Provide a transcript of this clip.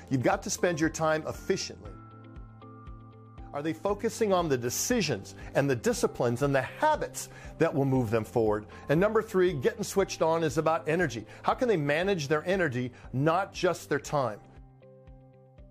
You've got to spend your time efficiently. Are they focusing on the decisions and the disciplines and the habits that will move them forward? And number three, getting switched on is about energy. How can they manage their energy, not just their time?